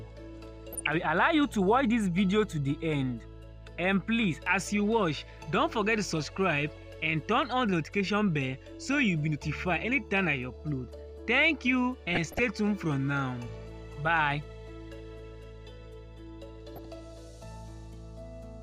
I will allow you to watch this video to the end. And please, as you watch, don't forget to subscribe and turn on the notification bell so you'll be notified anytime I upload. Thank you and stay tuned from now. Bye.